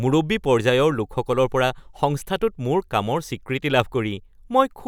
মুৰব্বী পৰ্যায়ৰ লোকসকলৰ পৰা সংস্থাটোত মোৰ কামৰ স্বীকৃতি লাভ কৰি মই